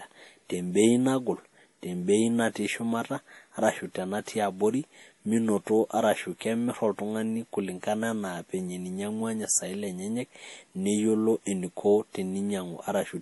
te bei nagol, te bei natii shumata arashu te natii abori minoto arashu kemir oltung'ani kulingana enaa venye ninyang'ua ninye saen lenyenyek neyolo eniko teninyang'u arashu